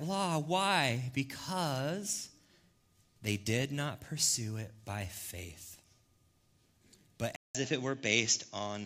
law. Why? Because they did not pursue it by faith but as if it were based on